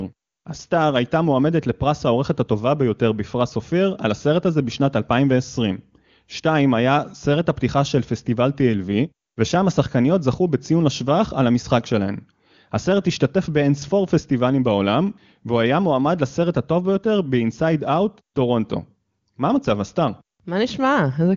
אסתר הייתה מועמדת לפרס העורכת הטובה ביותר בפרס אופיר על הסרט הזה בשנת 2020. 2 היה סרט הפתיחה של פסטיבל TLV, ושם השחקניות זכו בציון לשבח על המשחק שלהן. הסרט השתתף באין ספור פסטיבלים בעולם, והוא היה מועמד לסרט הטוב ביותר ב-Inside Out, טורונטו. מה המצב, אסתר? מה נשמע? איזה